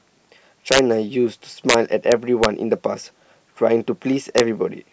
China used to smile at everyone in the past trying to please everybody